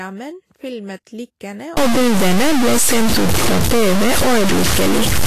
filmet likene og bildene ble sendt ut på TV øyeblikkelig.